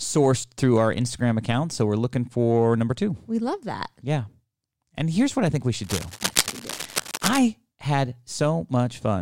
sourced through our Instagram account. So we're looking for number two. We love that. Yeah. And here's what I think we should do. What should we do? I had so much fun